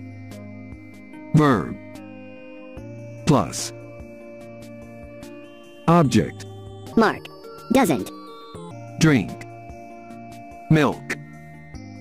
verb plus object mark doesn't drink milk